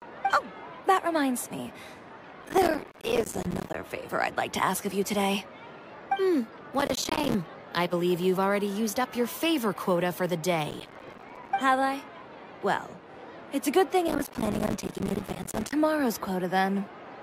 reminds me, there is another favor I'd like to ask of you today. Hmm, what a shame. I believe you've already used up your favor quota for the day. Have I? Well, it's a good thing I was planning on taking an advance on tomorrow's quota then.